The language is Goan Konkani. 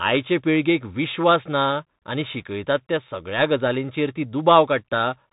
आयचे पिळगेक विश्वास ना आनी शिकयतात त्या सगळ्या गजालींचेर ती दुबाव काडटा